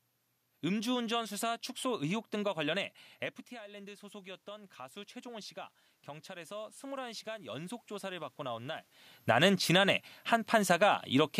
음주운전 수사 축소 의혹 등과 관련해 FT 아일랜드 소속이었던 가수 최종원 씨가 경찰에서 21시간 연속 조사를 받고 나온 날 나는 지난해 한 판사가 이렇게